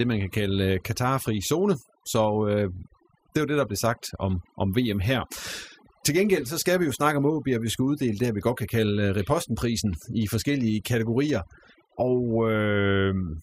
man kan kalde uh, Katar-fri zone. Så uh, det er jo det, der blev sagt om, om VM her. Til gengæld så skal vi jo snakke om OB, og vi skal uddele det, vi godt kan kalde repostenprisen i forskellige kategorier. Og uh,